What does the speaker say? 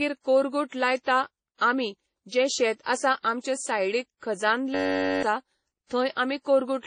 कोरगूट लायता आमी जें शेत आसा आमचें सायडीक खजान आसा, थंय आमी कोरगूट